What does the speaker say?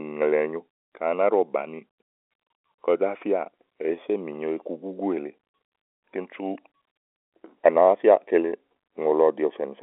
ŋlèwɛ̀ nyo kaɖi á ná ɖɔ bàni kɔ zá fíà, èé fe mìnyo iku gúgú èle kíni sú à nàáa kele ùŋò lɔ ɖìi ɔ̀fɛ̀ ni